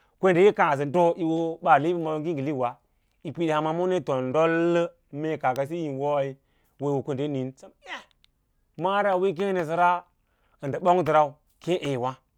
kwendeyi kaasə ɗo yi ho ɓaa he ɓə ma auwe ngêkelek na yi pid yi hama mo ne tondəllə mee kaarkasiyi yín woi wo yi tro kwende yi niĩn mara auwe yí keẽ nəsəra ndə ɓong tərau kěě ěěwa’